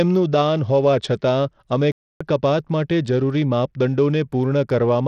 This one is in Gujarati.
તેમનું દાન હોવા છતાં, અમે કપાત માટે જરૂરી માપદંડોને પૂર્ણ કરવામાં